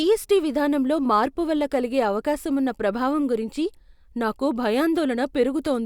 GST విధానంలో మార్పు వల్ల కలిగే అవకాశమున్న ప్రభావం గురించి నాకు భయాందోళన పెరుగుతోంది.